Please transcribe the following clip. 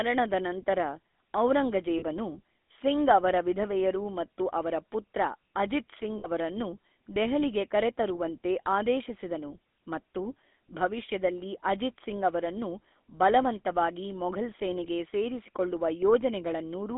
ಮರಣದ ನಂತರ, ಔರಂಗಜೇಬನು ಸಿಂಗ್ ಅವರ ವಿಧವೆಯರು ಮತ್ತು ಅವರ ಪುತ್ರ ಅಜಿತ್ ಸಿಂಗ್ ಅವರನ್ನು ದೆಹಲಿಗೆ ಕರೆತರುವಂತೆ ಆದೇಶಿಸಿದನು ಮತ್ತು ಭವಿಷ್ಯದಲ್ಲಿ ಅಜಿತ್ ಸಿಂಗ್ ಅವರನ್ನು ಬಲವಂತವಾಗಿ ಮೊಘಲ್ ಸೇನೆಗೆ ಸೇರಿಸಿಕೊಳ್ಳುವ ಯೋಜನೆಗಳನ್ನು